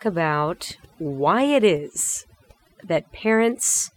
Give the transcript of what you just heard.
about why it is that parents